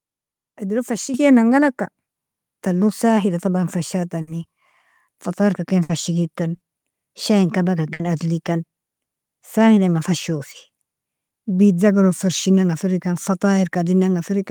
idalog fishikingalka talog sahila taban fashadtani, fatierka ken fashikekan shainkaba, ken adlikan shalinga fashosi bitazaga eron farshinga firgekan, fatierka adlinga firgikan